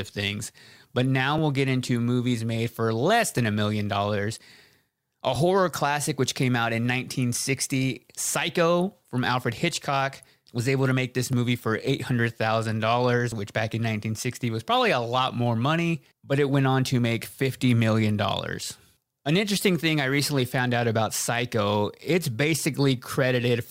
things. But now we'll get into movies made for less than a million dollars. A horror classic which came out in 1960, Psycho from Alfred Hitchcock, was able to make this movie for $800,000, which back in 1960 was probably a lot more money, but it went on to make $50 million. An interesting thing I recently found out about Psycho, it's basically credited